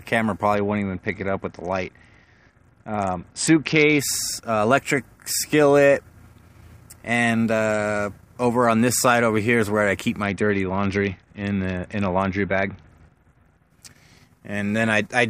camera probably won't even pick it up with the light. Um, suitcase, uh, electric skillet, and uh, over on this side over here is where I keep my dirty laundry in the in a laundry bag. And then I, I